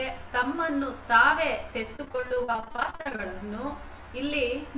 ತಮ್ಮನ್ನು ತಾವೇ ತೆತ್ತುಕೊಳ್ಳುವ ಪಾತ್ರಗಳನ್ನು ಇಲ್ಲಿ